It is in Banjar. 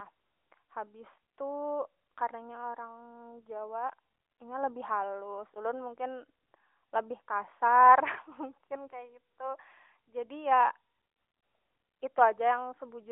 habis tu karna nya orang jawa nya lebih halus ulun mungkin lebih kasar mungkin kek gitu jadi ya itu aja yang